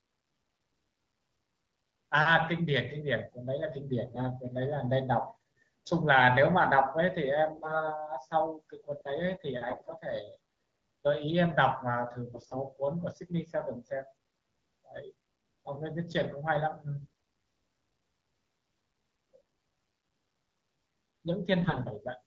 à kinh điển kinh điển cuốn đấy là kinh điển nha cuốn đấy là nên đọc chung là nếu mà đọc ấy thì em à, sau cái cuốn đấy ấy, thì anh có thể gợi ý em đọc mà thử một số cuốn của Sydney Sheldon xem đấy ông ấy viết truyện cũng hay lắm Ừ. những thiên thần nổi dậy